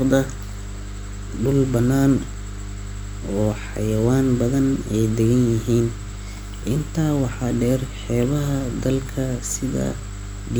muuqda dhul bannaan oo xayawaan badan ay deggan yihiin. Intaa waxaa dheer, xeebaha dalka sida